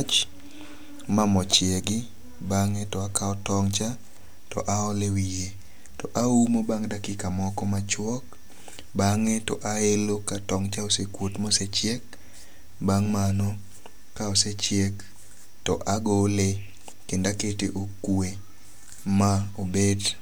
ma mo chiegi. Bang'e to akaw tong' cha to aolo e wiye. To aumo bang' dakika moko machiuok. Bang'e to aelo katong' cha osekuot mosechiek. Bang' mano ka osechiek to agole kendo akete okwe ma obed